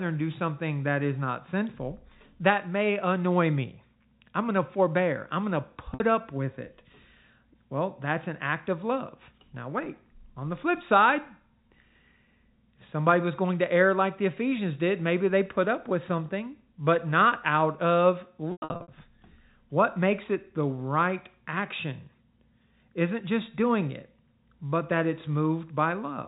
do something that is not sinful that may annoy me. I'm going to forbear, I'm going to put up with it. Well, that's an act of love. Now, wait, on the flip side, if somebody was going to err like the Ephesians did, maybe they put up with something but not out of love. What makes it the right action isn't just doing it, but that it's moved by love.